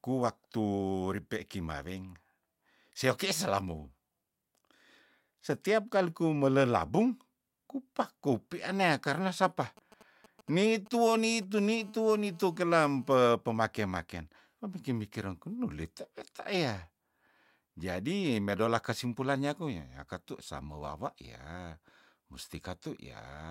waktu ripe kimaweng seoki selamou setiap kali ku melelabung kupakupi anea karna sapa nei tuwo nitu nitu nitu kelampe pemake- maken em bingki- bikiren nungkule tae ta yah jadi medolah kesimpulan nyaku yah yakatu same wawa yah musti katu yah